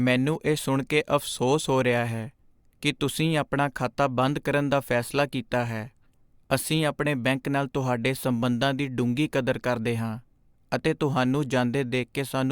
ਮੈਨੂੰ ਇਹ ਸੁਣ ਕੇ ਅਫ਼ਸੋਸ ਹੋ ਰਿਹਾ ਹੈ ਕਿ ਤੁਸੀਂ ਆਪਣਾ ਖਾਤਾ ਬੰਦ ਕਰਨ ਦਾ ਫੈਸਲਾ ਕੀਤਾ ਹੈ। ਅਸੀਂ ਆਪਣੇ ਬੈਂਕ ਨਾਲ ਤੁਹਾਡੇ ਸਬੰਧਾਂ ਦੀ ਡੂੰਘੀ ਕਦਰ ਕਰਦੇ ਹਾਂ ਅਤੇ ਤੁਹਾਨੂੰ ਜਾਂਦੇ ਦੇਖ ਕੇ ਸਾਨੂੰ